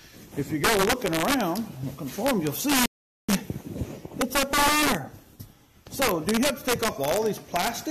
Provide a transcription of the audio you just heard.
if you go looking around, looking for them, you'll see it's up in there. So, do you have to take off all these plastics,